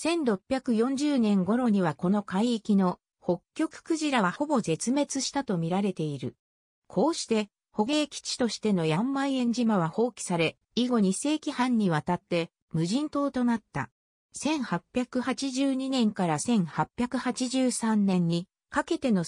1640年頃にはこの海域の北極クジラはほぼ絶滅したと見られている。こうして、捕鯨基地としてのヤンマイエン島は放棄され、以後2世紀半にわたって無人島となった。1882年から1883年にかけての